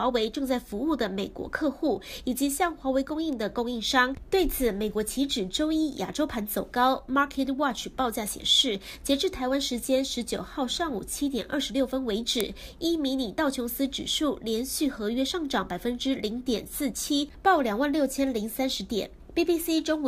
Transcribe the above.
为正在服务的美国客户以及向华为供应的供应商。对此，美国岂止周一亚。周盘走高，Market Watch 报价显示，截至台湾时间十九号上午七点二十六分为止，一迷你道琼斯指数连续合约上涨百分之零点四七，报两万六千零三十点。BBC 中文